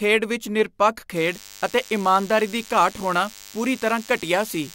ਖੇਡ ਵਿੱਚ ਨਿਰਪੱਖ ਖੇਡ ਅਤੇ ਇਮਾਨਦਾਰੀ ਦੀ ਘਾਟ ਹੋਣਾ ਪੂਰੀ ਤਰ੍ਹਾਂ ਘਟੀਆ ਸੀ।